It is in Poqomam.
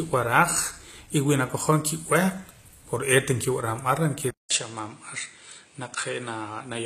nkib'araj y wi nakojom kib'eh kore'eet nkib'aram ar reh nkik'axaman ar naq je' nanayoqom